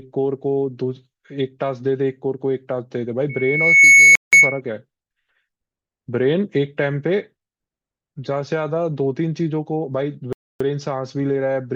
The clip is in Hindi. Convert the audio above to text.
एक कोर को दो एक टास्क दे दे एक कोर को एक टास्क दे दे भाई ब्रेन और सीपीयू में फर्क है ब्रेन एक टाइम पे ज्यादा से ज्यादा दो तीन चीजों को भाई ब्रेन सांस भी ले रहा है